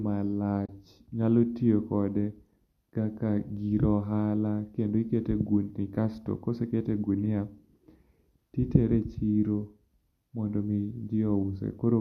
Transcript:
malach nayalo tiyo kode kaka gir ohala. Kendo ikete e ogundni, kasto kosekete e ogunia to kendo itere e chiro mondo mi ji ouse koro